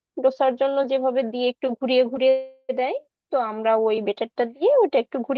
ডোসার জন্য যেভাবে দিয়ে একটু ঘুরিয়ে ঘুরিয়ে দেয় তো আমরা ওই বেটারটা দিয়ে ওটা একটু ঘুরিয়ে